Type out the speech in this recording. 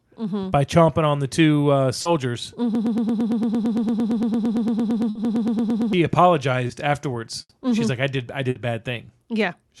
mm-hmm. by chomping on the two uh, soldiers, mm-hmm. she apologized afterwards. Mm-hmm. She's like, "I did, I did a bad thing." Yeah, she